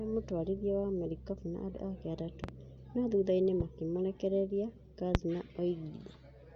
mũtwarithia wa marikabu na andũ ake atatũ, no thutha-inĩ makĩmarekereria", Khadiza oigire.